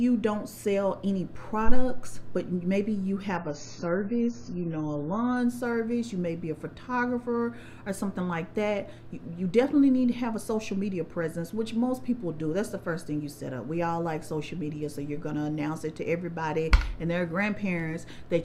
you don't sell any products, but maybe you have a service, you know, a lawn service, you may be a photographer or something like that, you, you, definitely need to have a social media presence, which most people do. That's the first thing you set up. We all like social media, so you're going to announce it to everybody and their grandparents that